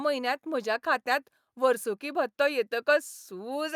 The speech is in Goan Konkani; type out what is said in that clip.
म्हयन्यांत म्हज्या खात्यांत वर्सुकी भत्तो येतकच सू